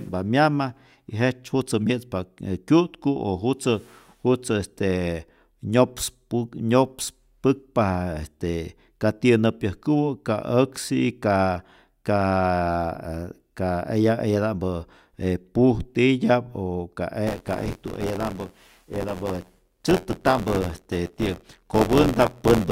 je'npa myama y jejtzye jutzä mye'tzpa je kyu'tku o jutzä jutzä este nyops pu nyops päkpa este ka tiyä nä pyäjkupä, ka äksi, ka k ka eya eyata'mpä e puj titya'p o ka e ka ijtu eyata'mpä eyata'mpä e tzät'täta'mpä este ti'yäk kopänta'p, pänpän